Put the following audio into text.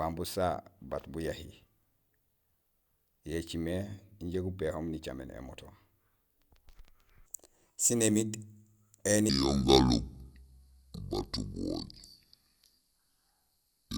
busaha bat buyahi yo écimé injé gupéhoom nicaméén émoto sin émiit éni yon galub bat ubooj yo